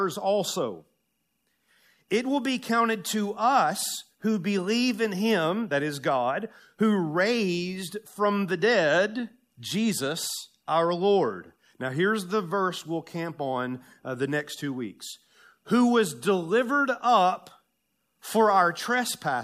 also. It will be counted to us who believe in him, that is God, who raised from the dead Jesus our Lord. Now, here's the verse we'll camp on uh, the next two weeks. Who was delivered up for our trespasses